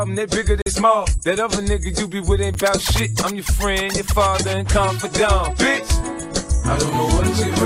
them, they bigger, than small. That other nigga you be with ain't about shit. I'm your friend, your father, and confidant, bitch. I don't know what you